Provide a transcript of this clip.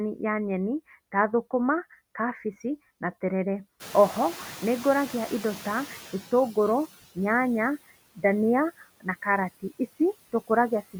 ya nyeni ta thũkũma, kabici na terere. O ho nĩngũragia indo ta gĩtũngũrũ, nyanya, ndania na karati. Ici tũkũragia cirĩ